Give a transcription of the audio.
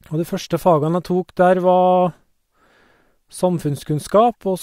Og de første fagene jeg tok der var samfunnskunnskap og